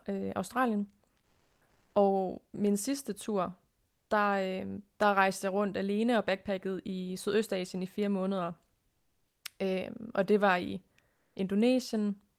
øh, Australien. Og min sidste tur, der, øh, der rejste jeg rundt alene og backpackede i Sydøstasien i fire måneder. Øh, og det var i Indonesien,